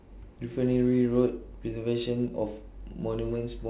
Refinery Road Preservation of Monuments Board